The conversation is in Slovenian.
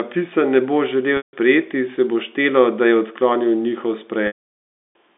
pisanj ne bo želel sprejeti, se bo štelo, da je odklonil njihov sprejem.